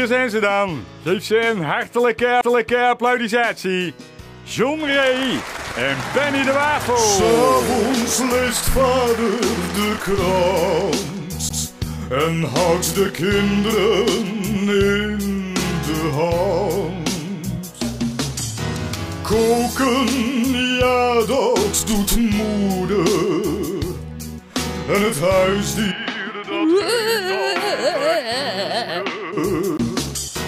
zijn ze dan. Geef ze een hartelijke applaudisatie. John Ray en Benny de Wafel. S'avonds leest vader de krant en houdt de kinderen in koken, ja dat doet moeder. En het huisdier dat